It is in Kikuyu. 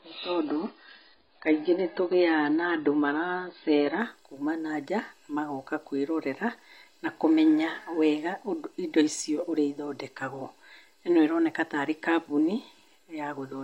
tondũ kaingĩ nĩtũgĩaga na andũ maracera kuma na nja magoka kwĩrorera nakũmenya wega indo icio ũrĩa ithondekagwo. Ĩno ĩroneka ta arĩ kambuni ya